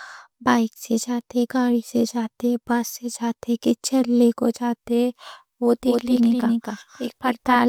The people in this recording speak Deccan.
بائک سے جاتے، گاڑی سے جاتے، بس سے جاتے، کے چلے کوں جاتے، وہ دیکھ لینے کا ایک بات ڈال